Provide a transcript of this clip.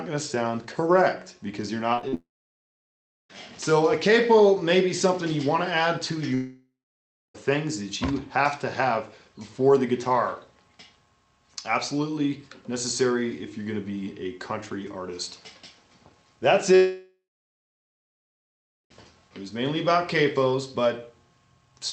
going to sound correct because you're not in So a uh, capo may be something you want to add to your things that you have to have for the guitar. Absolutely necessary if you're going to be a country artist. That's it It was mainly about capos, but